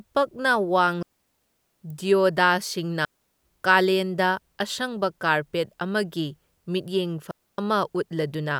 ꯄꯛꯅ ꯋꯥꯡꯂꯕ ꯗ꯭ꯌꯣꯗꯥꯁꯤꯡꯅ ꯀꯥꯂꯦꯟꯗ ꯑꯁꯪꯕ ꯀꯥꯔꯄꯦꯠ ꯑꯃꯒꯤ ꯃꯤꯠꯌꯦꯡꯐꯝ ꯑꯃ ꯎꯠꯂꯗꯨꯅ